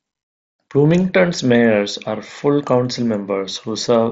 Bloomington's mayors are full councilmembers who serve